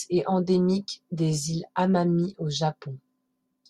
est endémique des îles Amami au Japon.